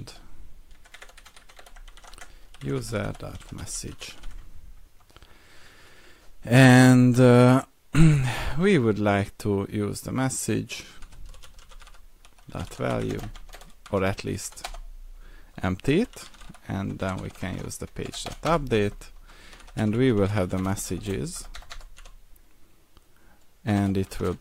user dot message and uh, we would like to use the message that value or at least empty it and then we can use the page that update and we will have the messages and it will